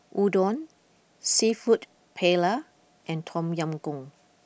Udon Seafood Paella and Tom Yam Goong